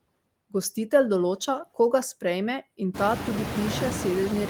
Gostitelj določa, koga sprejme in ta tudi piše sedežni